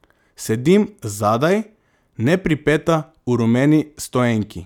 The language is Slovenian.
Sedim zadaj, nepripeta, v rumeni stoenki.